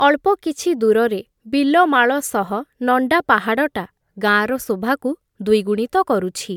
ଅଳ୍ପ କିଛି ଦୂରରେ ବିଲମାଳ ସହ, ନଣ୍ଡା ପାହାଡ଼ଟା, ଗାଁର ଶୋଭାକୁ ଦ୍ଵିଗୁଣିତ କରୁଛି ।